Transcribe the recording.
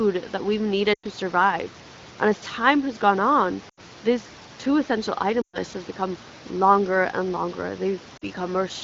that we've needed to survive. And as time has gone on, this two essential item list has become longer and longer. They've become our